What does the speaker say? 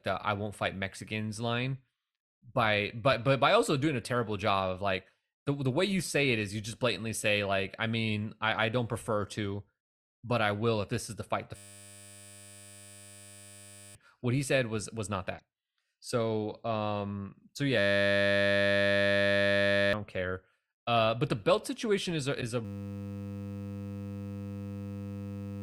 the "I won't fight Mexicans" line by, but but by also doing a terrible job of like the the way you say it is you just blatantly say like I mean I I don't prefer to, but I will if this is the fight the What he said was was not that. So um so yeah, don't care. Uh but the belt situation is a, is a